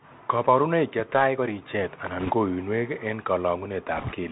Kabarunoik chetai ko richet anan ko uinwek en kalong'unet ab